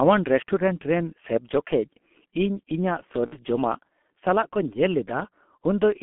ᱱᱟᱶᱟᱱ restaurant ᱨᱮᱱ chef ᱡᱚᱠᱷᱮᱡ ᱤᱧ ᱤᱧᱟᱹᱜ ᱥᱚᱨᱮᱥ ᱡᱚᱢᱟᱜ ᱥᱟᱞᱟᱜ ᱠᱚ ᱧᱮᱞ ᱞᱮᱫᱟ, ᱩᱱ ᱫᱚ